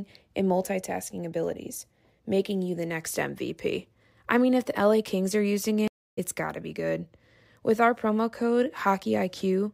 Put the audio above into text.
and multitasking abilities, making you the next MVP. I mean, if the LA Kings are using it, it's gotta be good. With our promo code HockeyIQ,